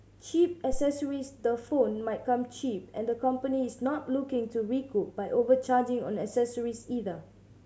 Cheap Accessories the phone might come cheap and the company is not looking to recoup by overcharging on accessories either